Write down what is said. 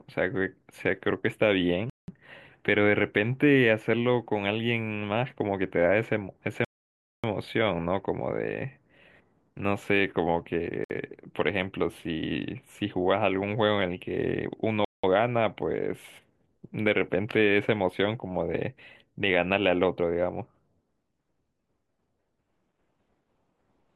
O sea, que- o sea, creo que está bien. Pero de repente hacerlo con alguien más como que te da ese emo- esa emoción, ¿no? Como de... No sé, como que, por ejemplo, si, si jugás algún juego en el que uno gana, pues de repente esa emoción como de, de ganarle al otro, digamos.